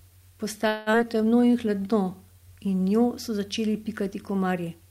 Postalo je temno in hladno in njo so začeli pikati komarji.